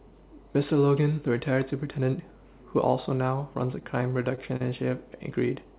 Mister Logan the retired superintendent who also now runs a crime reduction initiate agreed